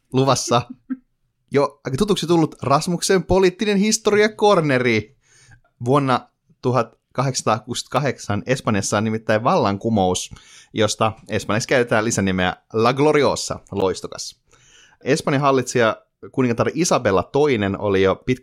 luvassa jo aika tutuksi tullut Rasmuksen poliittinen historia corneri. Vuonna 1868 Espanjassa on nimittäin vallankumous, josta Espanjassa käytetään lisänimeä La Gloriosa, loistokas. Espanjan hallitsija kuningatar Isabella II oli jo pitkään